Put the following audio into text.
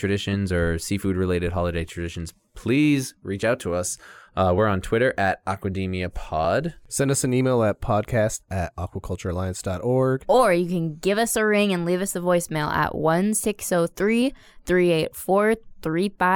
traditions or seafood related holiday traditions, please reach out to us. Uh, we're on Twitter at Aquademia Pod. Send us an email at podcast at aquaculturealliance.org. Or you can give us a ring and leave us a voicemail at 1603 384